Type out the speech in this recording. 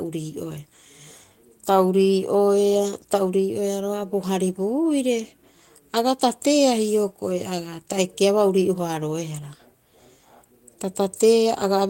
urii'oea. Ta urii'oea ta urii'oea roga'a bo haribuiire. Aga tateea hioko'i agaa, ta ekeabaa urii'o- haaroehara. Ta tateea aga